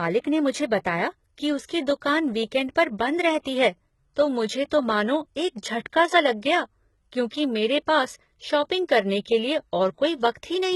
मालिक ने मुझे बताया कि उसकी दुकान विकेंड पर बंद रहती है, तो मुझे तो मानो एक झटका सा लग गया, क्योंकि मेरे पास शॉपिंग करने के लिए और कोई वक्त ही नहीं